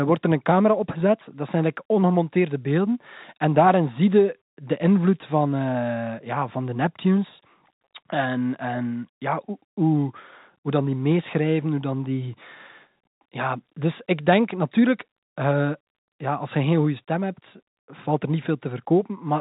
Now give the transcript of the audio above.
wordt er een camera opgezet. Dat zijn like, ongemonteerde beelden. En daarin zie je de invloed van, ja, van de Neptunes. En, en ja, hoe, hoe, hoe dan die meeschrijven, hoe dan die ja, dus ik denk natuurlijk, eh, ja, als je geen goede stem hebt, valt er niet veel te verkopen. Maar